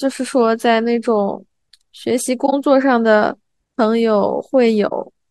就是说在那种学习工作上的朋友会有，